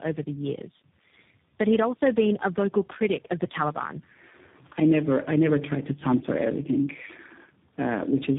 over the years. But he'd also been a vocal critic of the Taliban. I never, I never tried to censor everything, uh, which is